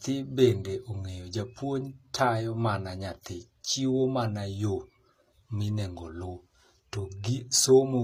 bende ong'eyo japuonj tayo mana nyathi chiwo mana yoo minego oluw, to gi somo